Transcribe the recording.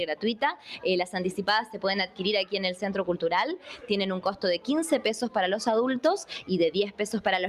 y gratuita, eh, las anticipadas se pueden adquirir aquí en el Centro Cultural, tienen un costo de 15 pesos para los adultos y de 10 pesos para los